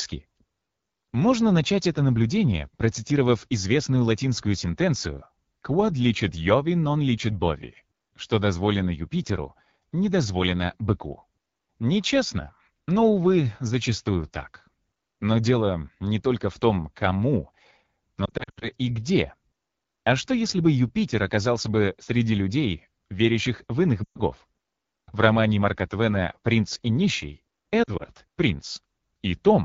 Можно начать это наблюдение, процитировав известную латинскую сентенцию «Quod licet Jovi non licet Bovi», что дозволено Юпитеру, не дозволено быку. Нечестно, но, увы, зачастую так. Но дело не только в том, кому, но также и где. А что, если бы Юпитер оказался бы среди людей, верящих в иных богов? В романе Марка Твена «Принц и нищий» Эдвард — принц, и Том